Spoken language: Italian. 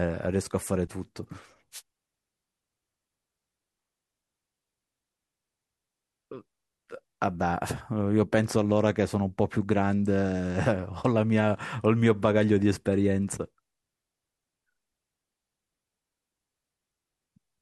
eh, riesco a fare tutto. Vabbè, io penso allora che sono un po' più grande, eh, ho la mia- ho il mio bagaglio di esperienze.